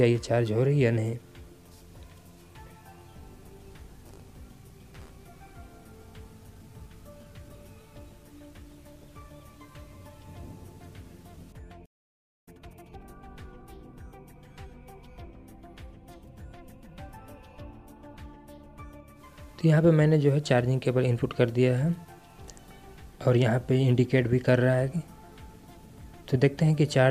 ये चार्ज हो रही है या नहीं तो यहाँ पे मैंने जो है चार्जिंग केबल इनपुट कर दिया है और यहाँ पे इंडिकेट भी कर रहा है तो देखते हैं कि चार्ज